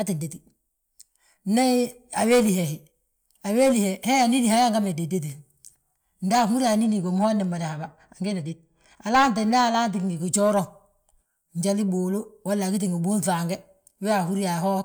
tti déti. Ndi awéli hee hi, awéli he anín he, he ange mida ndétidete, nda ahúri yaa anín gommu, aa tti mada haba. Angeena dét, alaante nda alaante gí ngi gijooraŋ, njali buulu, walaa agiti ngi buunŧaŋe, we anhúri yaa ho,